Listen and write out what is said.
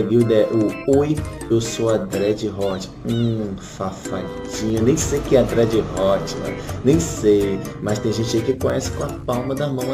guilda é o Oi, eu sou a Dreadhot. Hum, fafadinha. Nem sei que é a Dreadhot, mano. Né? Nem sei. Mas tem gente aí que conhece com a palma da mão a